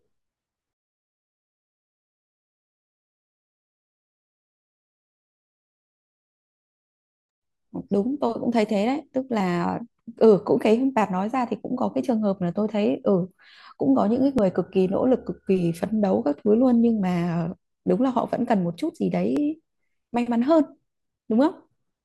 đúng tôi cũng thấy thế đấy tức là ừ cũng cái bạn nói ra thì cũng có cái trường hợp là tôi thấy ừ cũng có những cái người cực kỳ nỗ lực cực kỳ phấn đấu các thứ luôn nhưng mà đúng là họ vẫn cần một chút gì đấy may mắn hơn đúng không